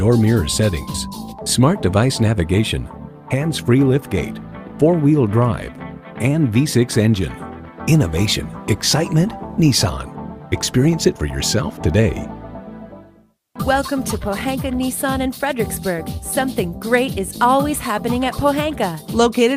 door mirror settings, smart device navigation, hands-free liftgate, four-wheel drive, and V6 engine. Innovation, excitement, Nissan. Experience it for yourself today. Welcome to Pohanka Nissan in Fredericksburg. Something great is always happening at Pohanka. Located